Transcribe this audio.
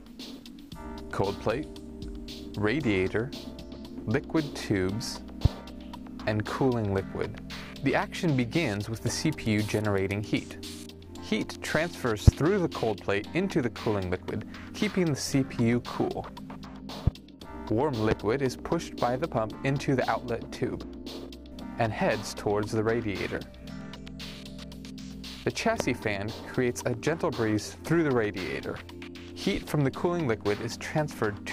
cold plate, radiator, liquid tubes, and cooling liquid. The action begins with the CPU generating heat. Heat transfers through the cold plate into the cooling liquid, keeping the CPU cool. Warm liquid is pushed by the pump into the outlet tube and heads towards the radiator. The chassis fan creates a gentle breeze through the radiator. Heat from the cooling liquid is transferred